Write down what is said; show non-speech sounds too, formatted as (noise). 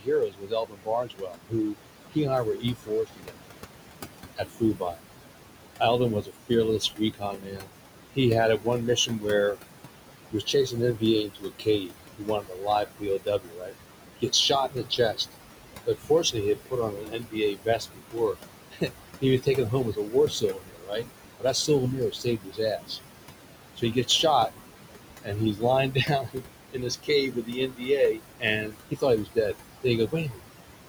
heroes was Eldon Bargewell, who he and I were E4s together at Phu Bai. Eldon was a fearless recon man. He had a one mission where he was chasing an NVA into a cave. He wanted a live POW, right? He gets shot in the chest, but fortunately, he had put on an NVA vest before. (laughs) he was taken home as a war souvenir, right? Well, that souvenir saved his ass. Mm-hmm. So he gets shot, and he's lying (laughs) down in this cave with the NVA, and he thought he was dead. Then he goes, "Wait a minute!